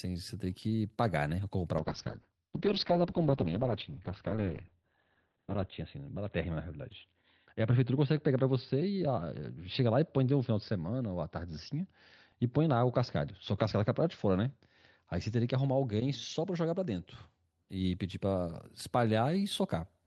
sem você ter que pagar, né? Ou Comprar o cascalho. No pior dos casos, dá pra comprar também. É baratinho. Cascalho é Baratinho, assim, né? Baratérrimo, na realidade. Aí a prefeitura consegue pegar pra você e ah, chega lá e põe de um final de semana ou à tardezinha e põe lá o cascalho. Só que o cascalho fica pra lá de fora, né? Aí você teria que arrumar alguém só pra jogar pra dentro e pedir pra espalhar e socar